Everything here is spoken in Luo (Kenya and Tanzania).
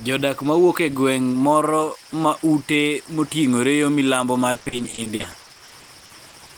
jodak mawuok e gweng' moro mag ute moting'ore yo milambo mar piny India